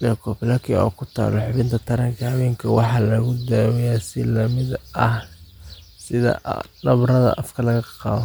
Leukoplakia oo ku taal xubinta taranka haweenka waxaa lagu daaweeyaa si la mid ah sida nabarrada afka laga qaato.